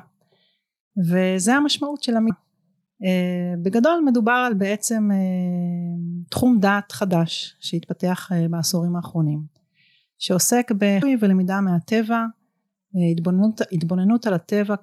וזה המשמעות של המילה, אה, בגדול מדובר על בעצם אה, תחום דעת חדש שהתפתח אה, בעשורים האחרונים שעוסק בחיקוי ולמידה מהטבע התבוננות, התבוננות על הטבע